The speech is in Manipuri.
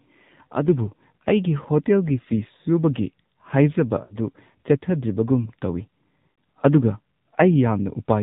ꯑꯗꯨꯕꯨ ꯑꯩꯒꯤ ꯍꯣꯇꯦꯜꯒꯤ ꯐꯤ ꯁꯨꯕꯒꯤ ꯍꯥꯏꯖꯕ ꯑꯗꯨ ꯆꯠꯊꯗ꯭ꯔꯤꯕꯒꯨꯝ ꯇꯧꯋꯤ, ꯑꯗꯨꯒ ꯑꯩ ꯌꯥꯝꯅ ꯎꯄꯥꯏ